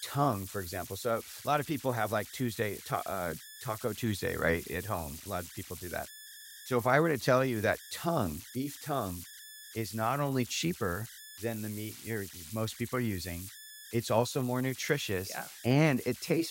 tongue, for example. So a lot of people have like Tuesday, ta- uh, Taco Tuesday, right? At home. A lot of people do that. So if I were to tell you that tongue, beef tongue, is not only cheaper than the meat you're most people are using, it's also more nutritious yeah. and it tastes